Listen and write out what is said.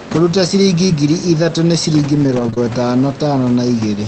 Kũruta ciringi ngiri ithatũ nĩ ciringi mĩrongo ĩtano tano na igĩrĩ